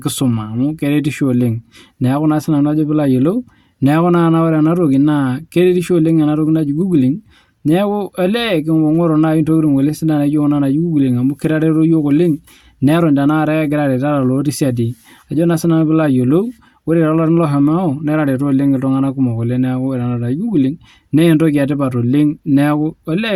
kisuma amu keretisho oleng neeku Ajo sinanu pee ilo ayiolou ore ena toki naa keretisho oleng enatoki najii googling neeku engongoru entokitin sidain naijio Kuna naaji googling amu etareto iyiok oleng neton ake egira aret iyiok neton eret eloo otii siadi Ajo sinanu pee elo ayiolou ore too larin ohomo netaretuo iltung'ana kumok oleng neeku Ajo nanu googling naa entoki etipat oleng neeku olee